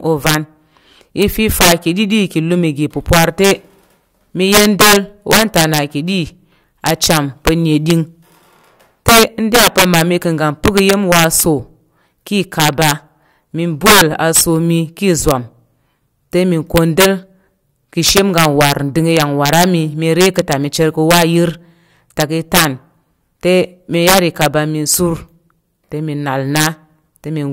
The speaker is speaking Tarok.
o van i fəfa ka didi ki lum igi pepar te mi yendal a ta na ka̱ ɗi achu ape pa̱ neɗing te nda yà pa̱ mmami ka̱ ga pəl iya̱m wa so ki kaba min bwal aso mi ki zwan te mi kwandel keshe iyem gan war nding iyang warr ami mi re keta mi chər kowa yər ta ka̱ tan te mi yar ikaba mi sur te mi nal na te mi